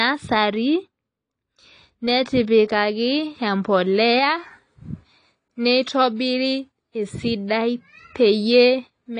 nursery, netipikaki emboleya neitobiri esidai peyie